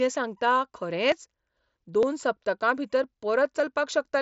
सांगतां, खरेंच? दोन सप्तकांभीतर परत चलपाक शकतलें